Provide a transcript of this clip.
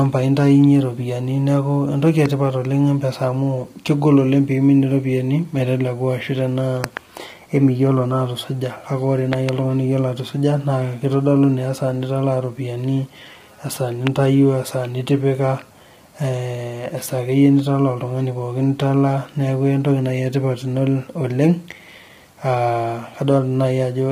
ambai itantayunye iropiyiani. Neeku entoki etipat oleng' mpesa amu kegol oleng' peeimin iropiyiani meteluku ashu anaa emiyiolo naa atusuja amu ore naaji oltungani oyiolo atusuja naa kitodolu naa esaa nitalaa iropiyiani asaa nintayuo esaa nitipika esaa akeyie nitalaa oltungani pookin. Neeku enetipat oleng' aa adolita ajo